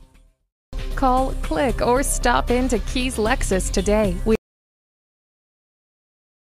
call, click, or stop into Keyes Lexus today. We're 5905